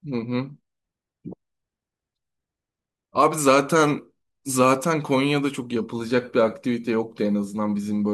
hı. hı. Abi zaten zaten Konya'da çok yapılacak bir aktivite yoktu en azından bizim